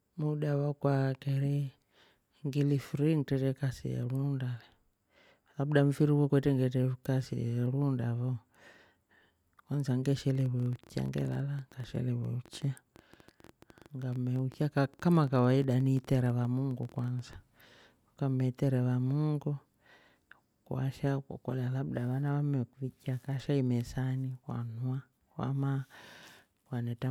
Muda wakwa keri ngili furii ntretre kasi ye runda le labda mfiri wo kwetre ngetre kasi ye ruunda fo kwansa nge shelewa iukya ngelala ngashelewa iuchya ngamme uchya kam- kama kawaida nitereva muungu kwansa, ukameetereva muungu kwasha kwakolya labda vawa vammekuvichya kashai mesani kwanua kwamaa kwanetrambuka